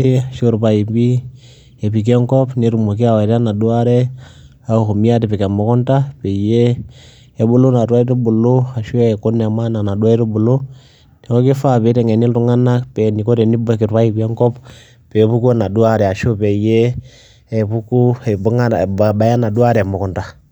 ashu a irpaipi epiki enkop netumoki aawaita enaduo are ashomi aatipik emukunda peyie ebulu naduo aitubulu ashu eeku ine maana naduo aitubulu. Neeku ifaa piiteng'eni iltung'anak pee eniko tenibaki irpaipi enkop pee epuku enaduo are peyie epuku aibung'a pee ebaya enaduo are emukunda.